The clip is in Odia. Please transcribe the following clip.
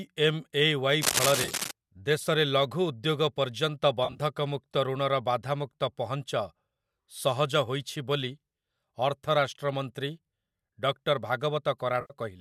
ଏମ୍. ଏ. ୱାଇ. ଫଳରେ ଦେଶରେ ଲଘୁ ଉଦ୍ୟୋଗ ପର୍ଯ୍ୟନ୍ତ ବନ୍ଧକ ମୁକ୍ତ ଋଣର ବାଧାମୁକ୍ତ ପହଞ୍ଚ ସହଜ ହୋଇଛି ବୋଲି ଅର୍ଥ ରାଷ୍ଟ୍ର ମନ୍ତ୍ରୀ ଡକ୍ଟର ଭାଗବତ କରାଡ଼ କହିଲେ